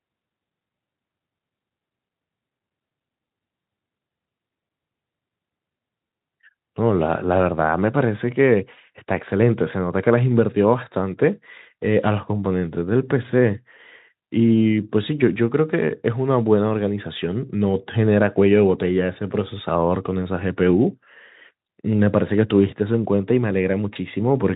No, la, la verdad me parece que está excelente. Se nota que las invertido bastante eh, a los componentes del PC. Y pues sí, yo, yo creo que es una buena organización. No genera cuello de botella ese procesador con esa GPU. Me parece que tuviste eso en cuenta y me alegra muchísimo porque